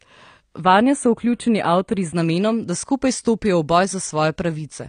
Vanjo so vključeni avtorji z namenom, da skupaj stopijo v boj za svoje pravice.